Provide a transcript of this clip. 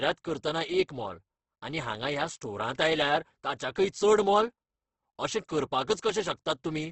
करतना एक मोल आनी हांगां ह्या स्टोरांत आयल्यार ताच्याकय चड मोल? अशें करपाकच कशे शकतात तुमी?